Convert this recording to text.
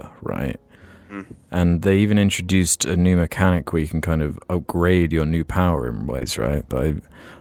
right? Mm. And they even introduced a new mechanic where you can kind of upgrade your new power in ways, right? But I,